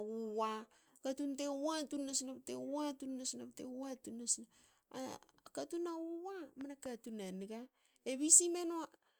wuwa. katun te wa tun nasne katun a wuwa mna katun a niga. e busy menua.